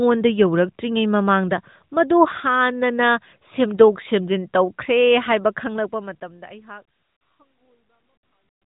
ꯑꯩꯉꯣꯟꯗ ꯌꯧꯔꯛꯇ꯭ꯔꯤꯉꯩ ꯃꯃꯥꯡꯗ ꯃꯗꯨ ꯍꯥꯟꯅꯅ ꯁꯦꯝꯗꯣꯛ ꯁꯦꯝꯖꯤꯟ ꯇꯧꯈ꯭ꯔꯦ ꯍꯥꯏꯕ ꯈꯪꯂꯛꯄ ꯃꯇꯝꯗ ꯑꯩꯍꯥꯛ ꯍꯪꯒꯣꯏꯕ ꯑꯃ ꯐꯥꯎꯈꯤ꯫